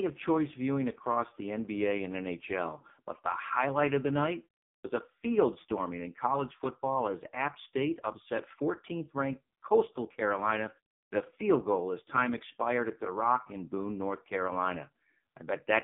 of choice viewing across the NBA and NHL. But the highlight of the night was a field storming in college football as App State upset 14th ranked Coastal Carolina with a field goal as time expired at The Rock in Boone, North Carolina. I bet that